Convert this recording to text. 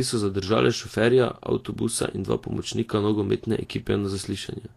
so zadržale šoferja avtobusa in dva pomočnika nogometne ekipe na zaslišanju.